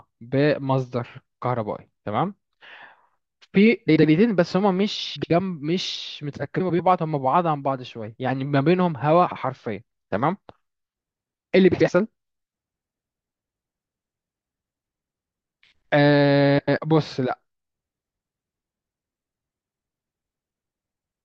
بمصدر كهربائي تمام في دايرتين بس هما مش جنب مش متركبين ببعض هما بعاد عن بعض شويه يعني ما بينهم هواء حرفيا تمام ايه اللي بيحصل آه بص